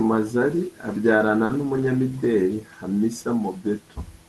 inyuma Zari abyarana n’umunyamideli Hamisa Mobetto.